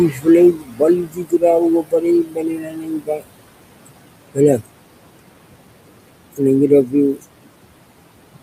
bus peleing bali ti kiravu gompane ing. Banei naneng ipa peleng neng geniong ping ve